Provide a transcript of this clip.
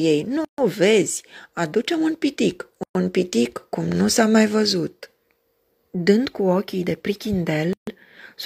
ei, nu vezi! Aducem un pitic, un pitic cum nu s-a mai văzut!" Dând cu ochii de prichindel,